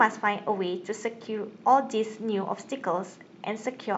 must find a way to all these new obstacles and secure